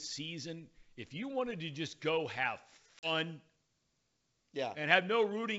season, if you wanted to just go have fun, yeah, and have no rooting